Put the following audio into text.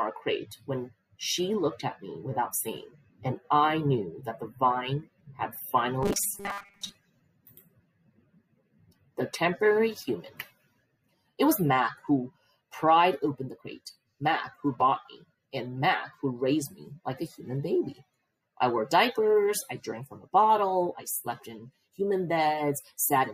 our crate when she looked at me without seeing, and I knew that the vine had finally snapped. The temporary human. It was Mac who pried open the crate, Mac who bought me, and Mac who raised me like a human baby. I wore diapers, I drank from a bottle, I slept in human beds, sat in